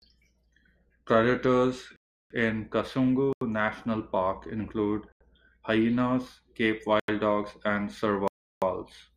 Predators in Kasungu National Park include, hyenas, Cape wild dogs and servals.